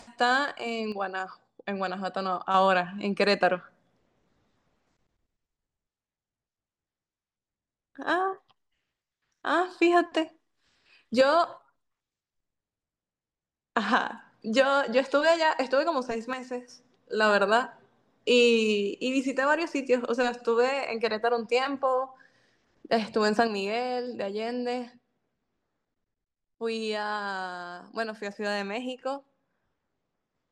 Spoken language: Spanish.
está en Guanajuato, en Guanajuato no, ahora, en Querétaro. Ah, ah, fíjate. Yo, ajá, yo, yo estuve allá, estuve como seis meses, la verdad, y, y visité varios sitios. O sea, estuve en Querétaro un tiempo, estuve en San Miguel de Allende, Fui a, bueno, fui a Ciudad de México,